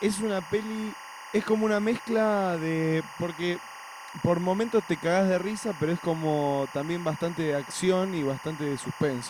es una peli, es como una mezcla de, porque por momentos te cagás de risa, pero es como también bastante de acción y bastante de suspenso.